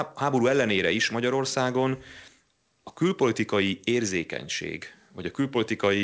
háború ellenére is Magyarországon a külpolitikai érzékenység, vagy a külpolitikai